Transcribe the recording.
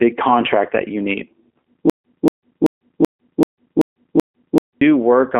big contract that you need. With do work